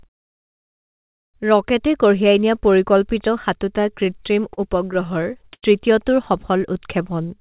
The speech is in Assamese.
ৰকেটে কঢ়িয়াই নিয়া পৰিকল্পিত সাতোটা কৃত্ৰিম উপগ্ৰহৰ তৃতীয়টোৰ সফল উৎক্ষেপন